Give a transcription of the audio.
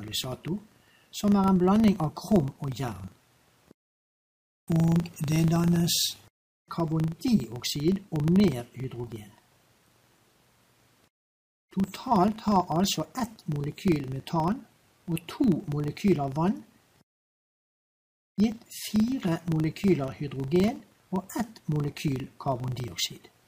katalysator, som er en blanding av krom og jern. Og det dannes karbondioksid og mer hydrogen. Totalt har altså ett molekyl metan og to molekyler vann gitt fire molekyler hydrogen og ett molekyl karbondioksid.